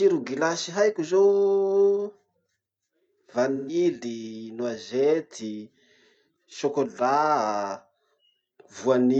tsiro gilasy haiko zao: vanily, noisette, chocolat,